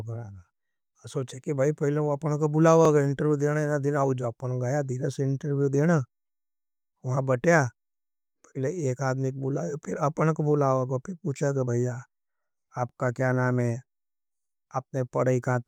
कराना। असोचे की भाई पहले वो अपनों को बुलाओगा, इंटरवियों देने ना धिराओगा। अपनों गाया धिरा से इंटरवियों देना। वहाँ बटया, पहले एक आदमी को बुलाओगा, फिर अपनों को बुलाओगा, फिर पूछा गा भाईया, आपका क्या नाम है, आपने पढ़ाई कहां